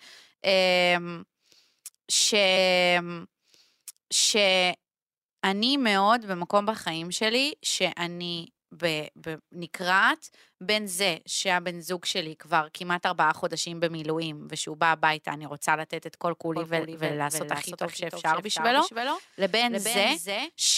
אמ, אני מאוד במקום בחיים שלי, שאני נקרעת בין זה שהבן זוג שלי כבר כמעט ארבעה חודשים במילואים, ושהוא בא הביתה, אני רוצה לתת את כל כולי ולעשות הכי טוב שאפשר בשבילו, לבין זה